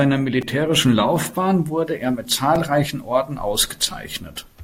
seiner militärischen Laufbahn wurde er mit zahlreichen Orden ausgezeichnet.